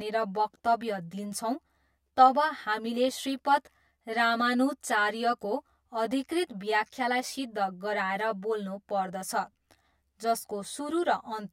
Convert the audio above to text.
भनेर वक्तव्य दिन्छौँ, तब हामीले श्रीपद रामानुजचार्यको अधिकृत व्याख्यालाई सिद्ध गराएर बोल्नु पर्दछ, जसको सुरु र